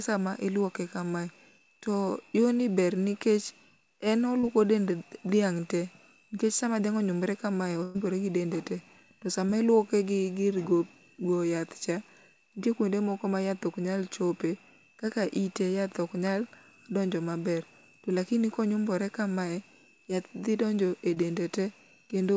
sama iluoke kamae. To yorni ber nikech en oluoko dend dhiang' tee nikech sama dhiang' onyumore kamae to onyumore gi dende tee to sama iluoke gi gir go yath cha nitie kuonde moko ma yath ok nyal chope. Kaka ite yath ok nyal donjo maber lakini ka onyumore kamae, yath dhi donjo e dende tee kendo